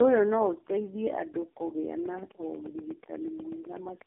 ũyũ no ũteithie andũ kũgĩa na ũrigitani mwega